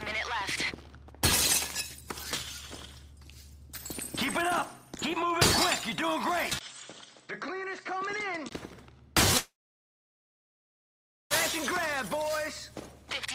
A minute left. Keep it up. Keep moving quick. You're doing great. The cleaner's coming in. Smash and grab, boys. 50